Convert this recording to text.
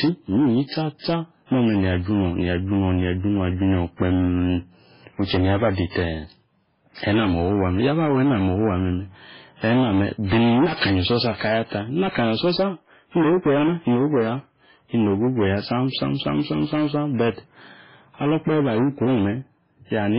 inyiyi tsatsa me̱me̱ neeyi ajunong neeyi ajunong neeyi ajunong ajunong kpeem ong che neeyi aba adeta e̱ne̱ ame̱ owowo me̱, yaba usa e̱ne̱ owowa me̱me̱. E̱ne̱ ame̱ binakanya o̱so̱sa kayata. Inakanya o̱so̱sa inogogo yana, inogogo ya, inogogo ya sam sam sam sam sam sam be̱t ali okpalu ba yukro ong me̱. Yani